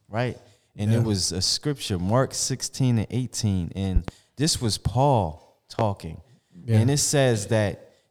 right? And yeah. it was a scripture, Mark 16 and 18. And this was Paul talking. Yeah. And it says that